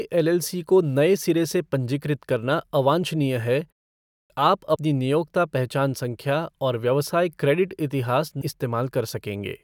LLC को नए सिरे से पंजीकृत करना अवांछनीय है आप अपनी नियोक्ता पहचान संख्या और व्यवसाय क्रेडिट इतिहास इस्तेमाल कर सकेंगे।